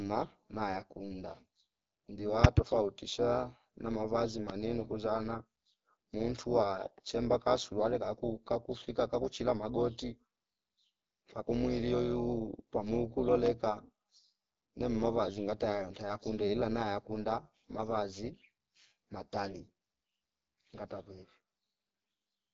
mma- mmayakunda nidwa tafoutisha na mavazi manino kuzana muntu wa chemba ka suruale kaku- kakufika kakuchila magoti pako mwili pamo kuloleka ne mmavazi ngata ya ntayakunde ila nayakunda mavazi matali ngata vivi